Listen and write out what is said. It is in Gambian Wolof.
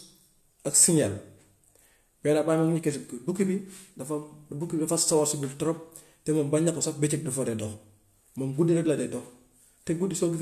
ak siñel. Bukki bi dafa bukki dafa sawar si guddi trop te moom bañ na ko sax bëccëg du fa di dox moom guddi rek la dee dox te guddi soo gisee